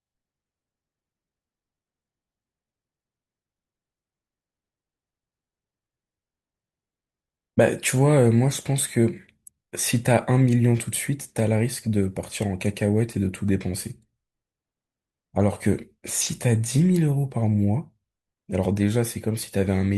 Bah, tu vois, euh, moi, je pense que si t'as un million tout de suite, t'as le risque de partir en cacahuète et de tout dépenser. Alors que si t'as dix mille euros par mois, Alors déjà, c'est comme si tu avais un